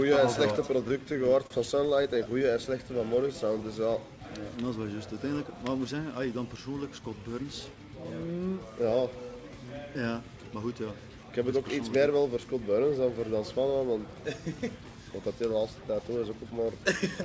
goede en slechte producten gehoord van Sunlight en goede en slechte van Morris dus ja. ja. Dat is wel juist, uiteindelijk. Maar ik moet zeggen, dan persoonlijk Scott Burns. Ja. Ja, maar goed ja. Ik heb het ook iets meer wel voor Scott Burns dan voor Dan want, want dat de laatste tijd toen is ook, op maar...